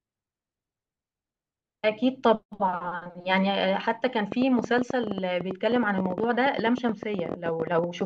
أكيد طبعا يعني حتى كان في مسلسل بيتكلم عن الموضوع ده لام شمسية لو لو